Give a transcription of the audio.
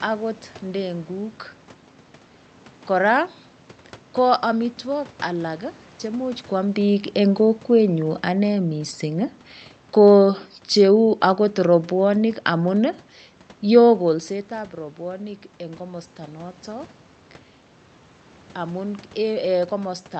akot ndenguk kora ko omitwok alak chemuch koam biik eng' kokwenyu ane mising ko cheu akot rabuonik amun yo kolsetab rabwonik eng' komosta noto amun komosta